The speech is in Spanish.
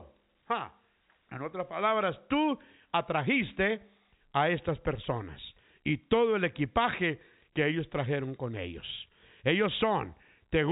En otras palabras, tú atrajiste a estas personas y todo el equipaje que ellos trajeron con ellos. Ellos son, te